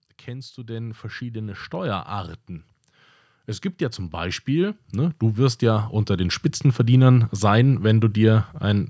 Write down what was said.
kennst du denn verschiedene Steuerarten? Es gibt ja zum Beispiel, ne, du wirst ja unter den Spitzenverdienern sein, wenn du dir ein